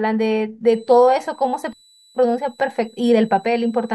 hablan de, de todo eso, cómo se pronuncia perfecto y del papel importante